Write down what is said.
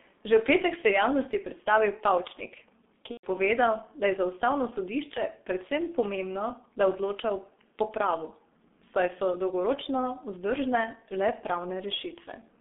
Že v petek se je javnosti predstavil Pavčnik, ki povedal, da je za ustavno sodišče predvsem pomembno, da odloča po pravu, saj so dolgoročno vzdržne le pravne rešitve.